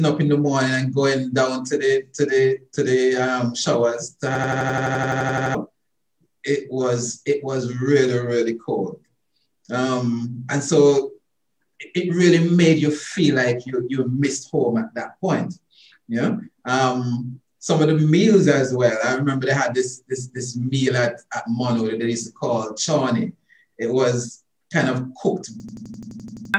up in the morning and going down to the to the to the um, showers to have It was it was really really cold, um, and so it really made you feel like you you missed home at that point. Yeah. Um, some of the meals as well. I remember they had this this this meal at, at Monroe that they used to call Chani. It was kind of cooked